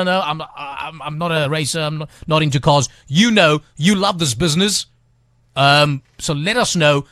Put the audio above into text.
know. I'm I'm, I'm not a racer. I'm not, not into cars. You know, you love this business. Um, so let us know